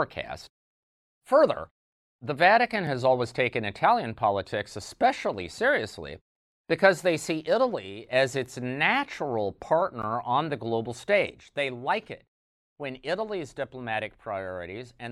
forecast. Further, the Vatican has always taken Italian politics especially seriously because they see Italy as its natural partner on the global stage. They like it when Italy's diplomatic priorities and